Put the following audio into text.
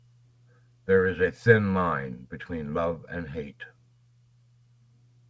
There is a thin line between love and hate.